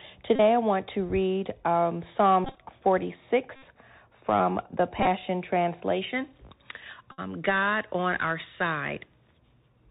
Today I want to read um, Psalms 46 from the Passion Translation. Um, God on our side.